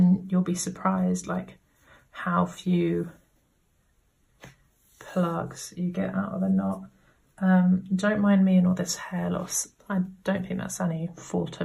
then you'll be surprised like how few plugs you get out of a knot. Um, don't mind me and all this hair loss. I don't think that's any fault